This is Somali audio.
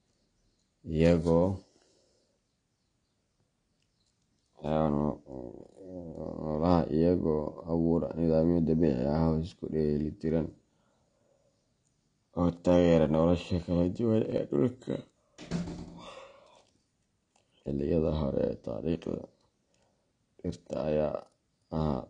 iyagoo abuura nidaamyo dabiici ah oo isku dheelitiran oo taageera nolosha kala duwan ee dhulka. Xilliyada hore ee taariikhda, dhirta ayaa ahaa